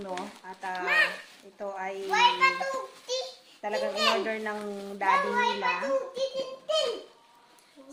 no? At uh, ito ay talagang in-order ng daddy nila.